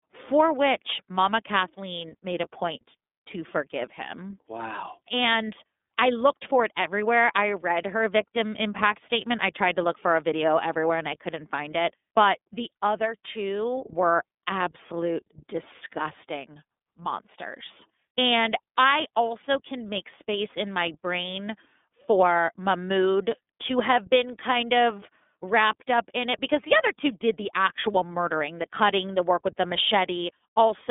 for which Mama Kathleen made a point to forgive him. Wow. And I looked for it everywhere. I read her victim impact statement. I tried to look for a video everywhere and I couldn't find it. But the other two were absolute disgusting monsters. And I also can make space in my brain for Mahmoud to have been kind of wrapped up in it because the other two did the actual murdering, the cutting, the work with the machete.